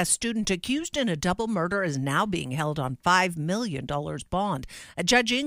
student accused in a double murder is now being held on $5 million bond. A judge